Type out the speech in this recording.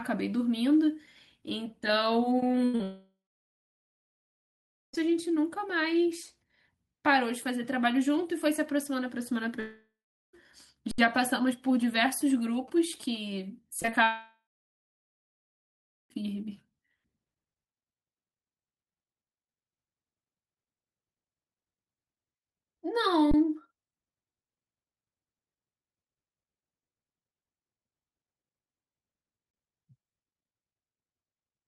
acabei dormindo. Então, a gente nunca mais parou de fazer trabalho junto e foi se aproximando, aproximando, Já passamos por diversos grupos que se acabaram firme. Não.